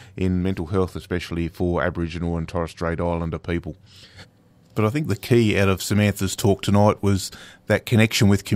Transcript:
in mental health, especially for Aboriginal and Torres Strait Islander people. But I think the key out of Samantha's talk tonight was that connection with